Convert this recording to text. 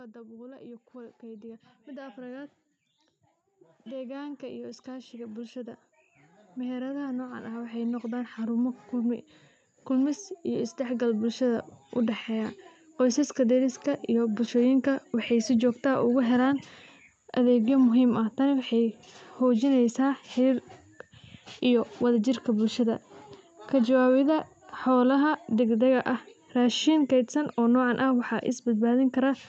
dawolo, iyo kuwa kediya, mida afarad deganka iyo bulshada meheradaha nocan waxay noqdan xaruma kamus iyo isdaxgal bulshada udaxeya isqadariska iyo tas bulshada waxay sii jogtaa ah ogahelan adegyo muhim ah tani waxay xojineysa iyo wajawawida xolaha deg dega ama mashin keydsan iyo isbadbadin.